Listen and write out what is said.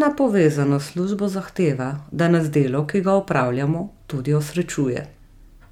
povezanost s službo zahteva, da nas delo, ki ga opravljamo, tudi osrečuje.